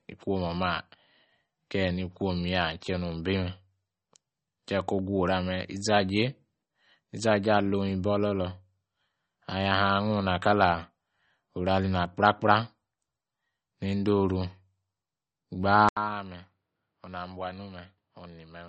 ikuom oma, ke ni kuonya, ke nung ibi me. Ke kor ku orua me izajei alung abi ololor, agor angi amung kali orn abi na kpra kpra ni ondoru gbaa onu nami'bua nu me' ni me'.